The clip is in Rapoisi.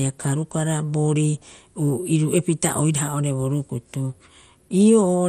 haia karukara boorii iru'epita oiraha oo'ore bo rukutu. Ii'oo oo'ore